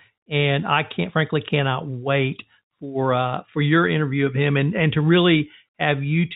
and I can't, frankly, cannot wait for uh, for your interview of him and and to really have you